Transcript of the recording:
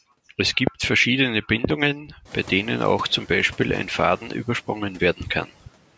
Es gibt verschiedene Bindungen, bei denen auch zum Beispiel ein Faden übersprungen werden kann.